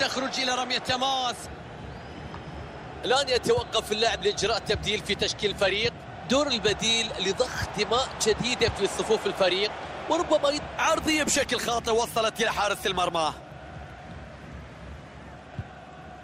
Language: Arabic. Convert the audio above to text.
تخرج إلى رمية تماس الآن يتوقف اللاعب لإجراء تبديل في تشكيل الفريق دور البديل لضخ دماء جديدة في صفوف الفريق وربما عرضية بشكل خاطئ وصلت إلى حارس المرمى